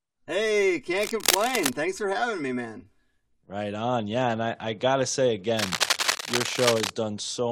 Hey, can't complain. Thanks for having me, man. Right on. Yeah. And I, I got to say again, your show has done so